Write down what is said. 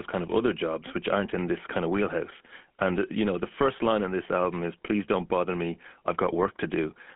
kind of other jobs which aren't in this kind of wheelhouse. And uh, you know, the first line in this album is "Please don't bother me. I've got work to do."